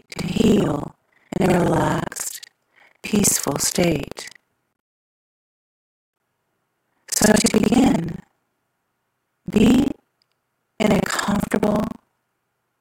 to heal in a relaxed, peaceful state. So, to begin, be in a comfortable